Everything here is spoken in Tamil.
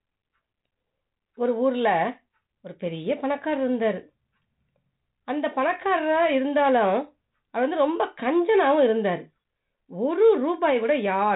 ஒரு ஊரில் ஒரு பெரிய பணக்காரர் இருந்தார் அந்த பணக்காரராக இருந்தாலும் அவர் வந்து ரொம்ப கஞ்சனாகவும் இருந்தார் ஒரு ரூபாய் கூட யாருக்கும்